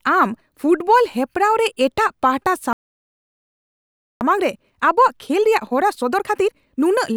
ᱟᱢ ᱯᱷᱩᱴᱵᱚᱞ ᱦᱮᱯᱨᱟᱣ ᱨᱮ ᱮᱴᱟᱝ ᱯᱟᱦᱴᱟ ᱥᱟᱢᱟᱝᱨᱮ ᱟᱵᱚᱣᱟᱜ ᱠᱷᱮᱞ ᱨᱮᱭᱟᱜ ᱦᱚᱨᱟ ᱥᱚᱫᱚᱨ ᱠᱷᱟᱹᱛᱤᱨ ᱱᱩᱱᱟᱹᱴ